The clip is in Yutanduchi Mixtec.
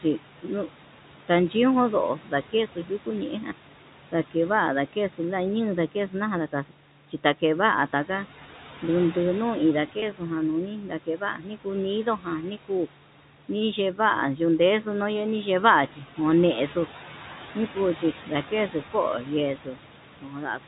chi nuu kuchintundó, ndakexuu yuku ñeján ndakeva ndakexu ndañu ndakexu naján nakaxu xhita ke va'a takava ndundu nguu nindakexu nuni ndakeva'a nikundinu ján nikuu niyeva nundexu nuu ye'e niyexi onexuu nikuuchi ndakexu ko'o yexuu undaxu